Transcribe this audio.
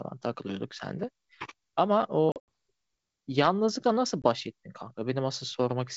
falan takılıyorduk sen de. Ama o yalnızlıkla nasıl baş ettin kanka? Benim asıl sormak